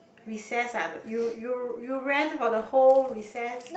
recess ah you you you ran for the whole recess